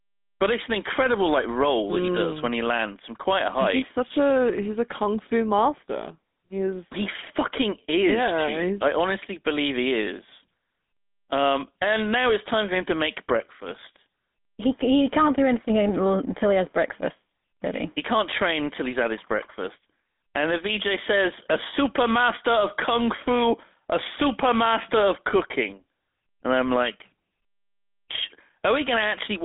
But it's an incredible like roll that he does when he mm. lands from quite a height. He's such a he's a kung fu master. He is He fucking is. Yeah, I honestly believe he is. Um, and now it's time for him to make breakfast. He he can't do anything until he has breakfast. Really, He can't train till he's had his breakfast. And the VJ says, "A super master of kung fu, a super master of cooking." And I'm like, Shh. "Are we going to actually